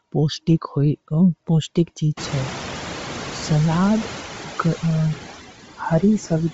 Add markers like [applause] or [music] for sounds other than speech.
पॉष्टिक होई वह पॉष्टिक चीज़ है सलाद। [hesitation] हरी सभी